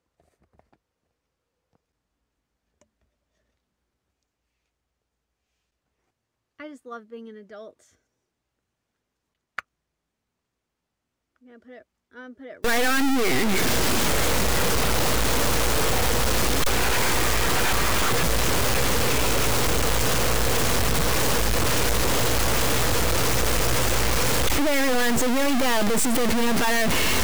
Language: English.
I just love being an adult. I'm gonna put it um put it right on here. Okay everyone, so here we go. This is the peanut butter